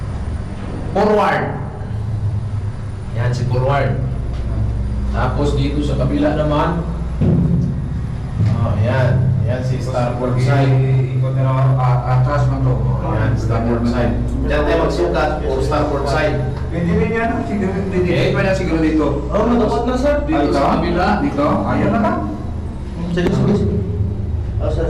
Forward. Nancy Boulevard. Tapos dito sa kabila naman, oh, ayan. Ayan si Starboard Side. Ikot na lang, atras man to. Ayan, Starboard Side. Diyan tayo magsukat, o Starboard Side. Pwede rin yan, ah. siguro, didikit pa niya siguro dito. Oh, matapat na sir. Dito sa kabila. Dito, ayan na lang. Sige, sige, sige. Oh, sir,